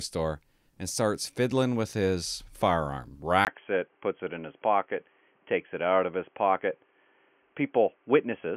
store and starts fiddling with his firearm, racks it, puts it in his pocket, takes it out of his pocket people, witnesses,